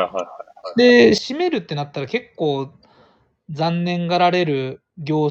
いはい。で、閉めるってなったら結構残念がられる業